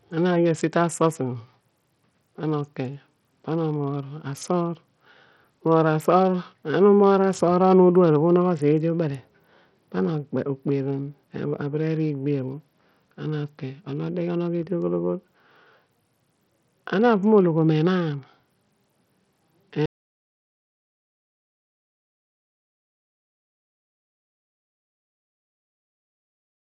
Ana na ghi asi ta sesi obho pama oke, pana omoor asoor, omoor asoor, aua umoor asoor onu onun o unugh peedi ubele, pana okperom obhenor iigbio bho pa ana oki odeghe onogh eedi oghol oghol, ana na va mo loghom enaan loghom